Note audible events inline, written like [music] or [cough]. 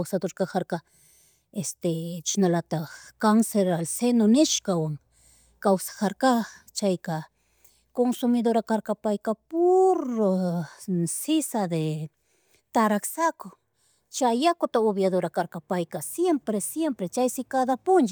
kawsador kajarka, [noise] este chasnalatak cancer al ceno nishkawan, kawsarjarka [hesitation] chayka [noise] konsumidora karka payka puro sisa de taraxaco [noise] chay yakuta upiadorra karka payka siempre, siempre chaysi kada punlla